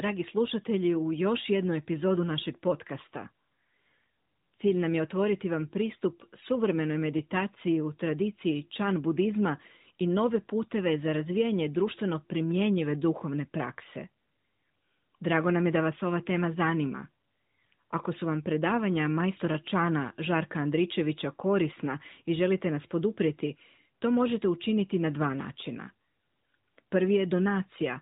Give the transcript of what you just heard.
dragi slušatelji, u još jednu epizodu našeg podcasta. Cilj nam je otvoriti vam pristup suvremenoj meditaciji u tradiciji čan budizma i nove puteve za razvijanje društveno primjenjive duhovne prakse. Drago nam je da vas ova tema zanima. Ako su vam predavanja majstora Čana Žarka Andričevića korisna i želite nas poduprijeti, to možete učiniti na dva načina. Prvi je donacija